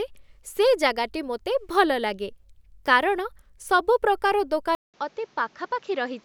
ସେ ଜାଗାଟି ମୋତେ ଭଲ ଲାଗେ, କାରଣ ସବୁ ପ୍ରକାର ଦୋକାନ ଅତି ପାଖାପାଖି ରହିଛି।